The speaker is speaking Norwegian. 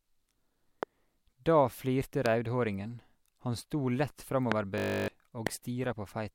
Da flirte raudhåringen ; han sto lett framoverbøygd og stira på